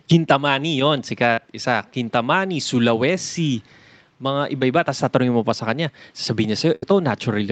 Kintamani yon sikat. Isa, Kintamani, Sulawesi, mga iba-iba. Tapos tatanungin mo pa sa kanya. Sasabihin niya sa'yo, ito naturally